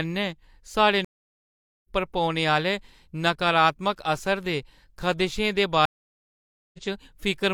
कन्नै साढ़े उप्पर पौने आह्‌ले नकारात्मक असर दे खदशे दे बारे च